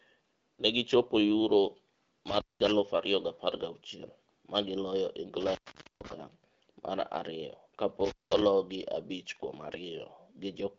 Ne gi chopo Euro 2016, magi loyo Ingland okang; mar ariyo kapok ologi 5-2 gi